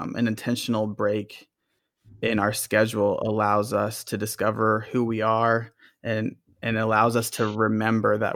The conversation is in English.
an intentional break in our schedule allows us to discover who we are and and allows us to remember that